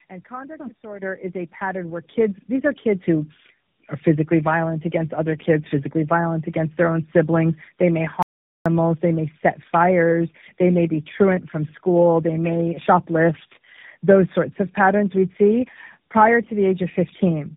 And conduct huh. disorder is a pattern where kids, these are kids who are physically violent against other kids, physically violent against their own siblings. They may harm animals. They may set fires. They may be truant from school. They may shoplift, those sorts of patterns we'd see prior to the age of 15.